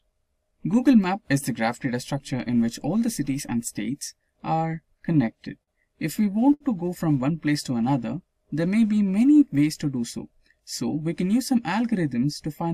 Google Map is the graph data structure in which all the cities and states are connected. If we want to go from one place to another, there may be many ways to do so. So we can use some algorithms to find